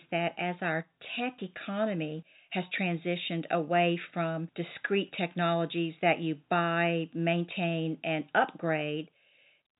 that as our tech economy has transitioned away from discrete technologies that you buy, maintain, and upgrade